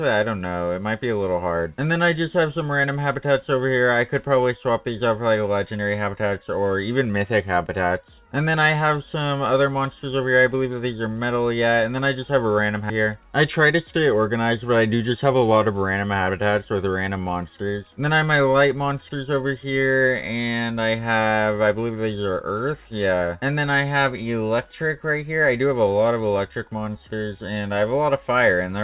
I don't know. It might be a little hard. And then I just have some random habitats over here. I could probably swap these out for like legendary habitats or even mythic habitats. And then I have some other monsters over here. I believe that these these are metal yet. And then I just have a random here. I try to stay organized, but I do just have a lot of random habitats with random monsters. And then I have my light monsters over here. And I have, I believe these are earth. Yeah. And then I have electric right here. I do have a lot of electric monsters. And I have a lot of fire. And they're